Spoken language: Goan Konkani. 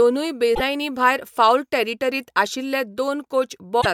दोनूय बेसलायनी भायर फाऊल टेरिटरींत आशिल्ले दोन कोच बॉक्स